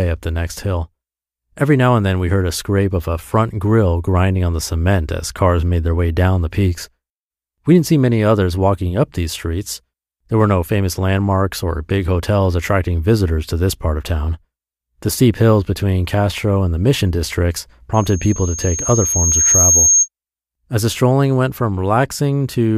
up the next hill. Every now and then we heard a scrape of a front grill grinding on the cement as cars made their way down the peaks. We didn't see many others walking up these streets. There were no famous landmarks or big hotels attracting visitors to this part of town. The steep hills between Castro and the Mission districts prompted people to take other forms of travel. As the strolling went from relaxing to